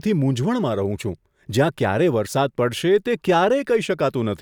મૂંઝવણમાં રહું છું જ્યાં ક્યારે વરસાદ પડશે તે ક્યારેય કહી શકાતું નથી.